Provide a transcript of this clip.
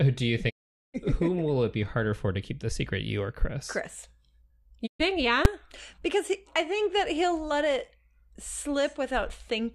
Uh, do you think whom will it be harder for to keep the secret, you or Chris? Chris. You think? Yeah. Because he, I think that he'll let it slip without thinking,